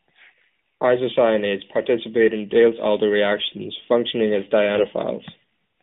Isocyanates participate in Diels-Alder reactions, functioning as dienophiles.